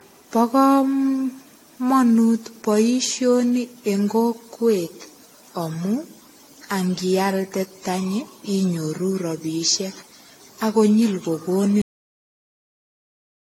Bo komonut boishoni eng kokwet amu angialde tanyi inyoru robishek akonyil kokonin